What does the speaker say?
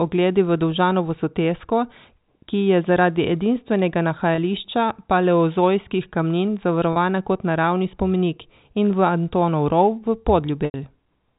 ogledi v Dovžanovo sotesko, ki je zaradi edinstvenega nahajališča paleozoiskih kamnin zavarovana kot naravni spomenik, in v Antonov rov v Podljubelj.